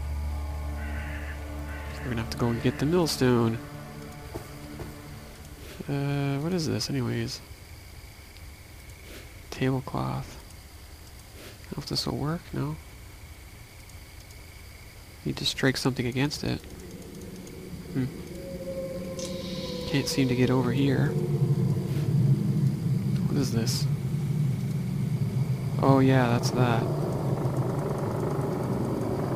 We're gonna have to go and get the millstone. Uh, what is this anyways? Tablecloth. I don't know if this will work, no? Need to strike something against it. Hmm. Can't seem to get over here. What is this? Oh yeah, that's that.